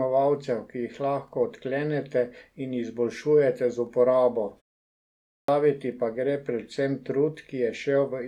tekmovalcev, ki jih lahko odklenete in izboljšujete z uporabo, izpostaviti pa gre predvsem trud, ki je šel v